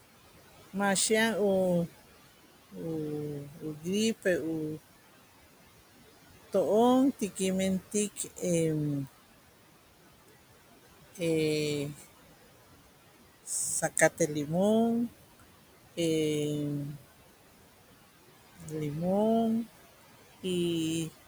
Max yan u- u- ugripe u to'on ti kimentik sacate limón limón y